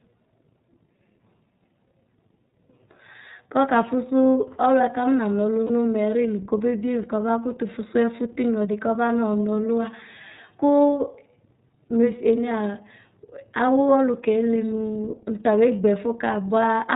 kɔkafusu dluɛ kadinalu nu mɛri kɔkebiɛ nkɔba kutufumɛfu, linyesi kɔbanonsɔnua kuu mɛsenaa, awuɔlukɛ ni nu tabegbɛfuka baa